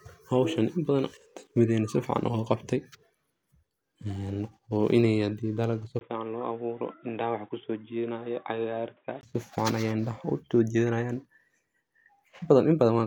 Howshan in badan gurigena ayan si fican oga qabtay oo iney dalaga si fican loo aburo indhaha waxa kusojidhanaya cagarka si fican ayey indhaha uso jidhanayan inbadan, inbadan wan